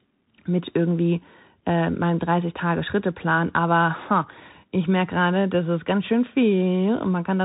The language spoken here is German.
mit irgendwie äh, meinem 30-Tage-Schritte-Plan, aber ha, ich merke gerade, das ist ganz schön viel und man kann da